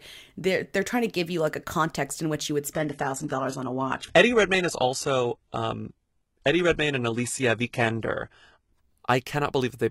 they're they're trying to give you like a context in which you would spend a thousand dollars on a watch. Eddie Redmayne is also um, Eddie Redmayne and Alicia Vikander. I cannot believe that they